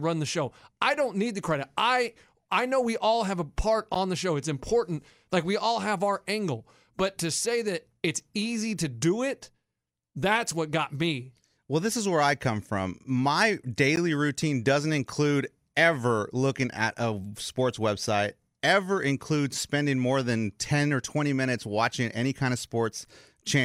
run the show, I don't need the credit. I, I know we all have a part on the show. It's important. Like, we all have our angle. But to say that it's easy to do it, that's what got me. Well, this is where I come from. My daily routine doesn't include ever looking at a sports website, ever include spending more than 10 or 20 minutes watching any kind of sports